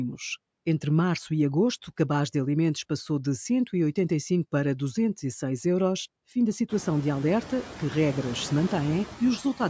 sugerimos. Entre março e agosto, o cabaz de alimentos passou de 185 para 206 euros, fim da situação de alerta, que regras se mantêm, e os resultados